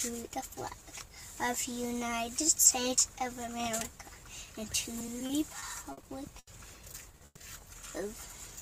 to the flag of the United States of America and to the republic of